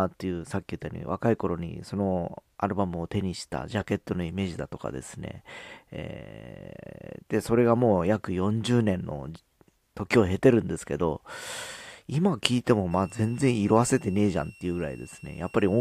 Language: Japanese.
っていうさっき言ったように若い頃にそのアルバムを手にしたジャケットのイメージだとかですね、えー、でそれがもう約40年の時を経てるんですけど今聴いてもまあ全然色あせてねえじゃんっていうぐらいですねやっぱり音